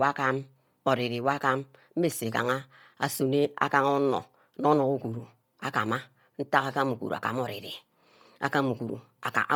mmusu gaha asuni agaha onor, nor-nor uguru agama n̄tagha agam uguru agamah ori-ri, agam uguru awor